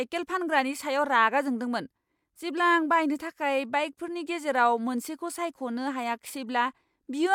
cycle फानग्रानि सायाव रागा जोंदोंमोन जेब्ला आं बायनो थाखाय बाइकफोरनि गेजेराव मोनसेखौ सायख'नो हायाखिसैब्ला बियो